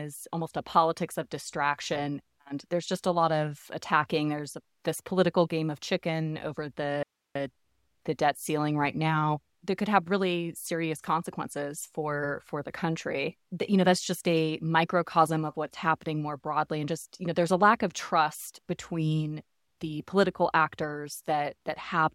is almost a politics of distraction, and there's just a lot of attacking. There's this political game of chicken over the the the debt ceiling right now that could have really serious consequences for for the country. That, you know, that's just a microcosm of what's happening more broadly, and just you know, there's a lack of trust between the political actors that that have